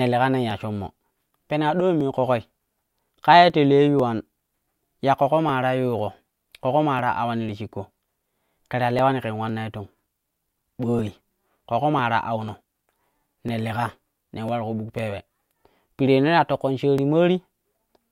ne leka nen ya shommo pena a do ulem mii ƙoƙoi kaa ye telyoi yuwan ya ƙoƙo maa ta yuuƙo ya ƙoƙo maa ta awani ti shiƙko keta leulani ken ulannai tong, ɓooi ƙoƙo maa ta auno ne leka nen ular ku bukpeewee pirinnee